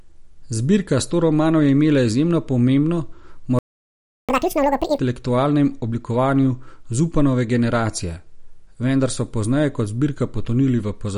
Zbirka Sto romanov je imela izjemno pomembno, morda ključno vlogo pri intelektualnem oblikovanju Zupanove generacije, vendar so pozneje kot zbirka potonili v